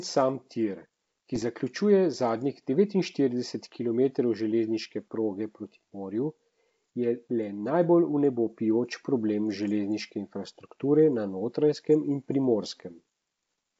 sam tir, ki zaključuje zadnjih devetinštirideset kilometrov železniške proge proti morju, je le najbolj vnebovpijoč problem železniške infrastrukture na Notranjskem in Primorskem.